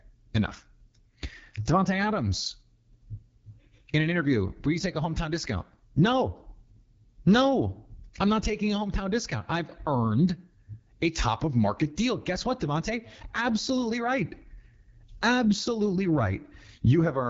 enough. Davante Adams in an interview, will you take a hometown discount? No. No. I'm not taking a hometown discount. I've earned a top of market deal. Guess what, Davante? Absolutely right absolutely right. You have